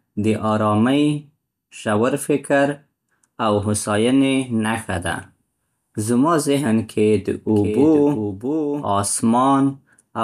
د ارامۍ، ژور فکر او هوساينې نښه ده. زما ذهن کې د اوبو، آسمان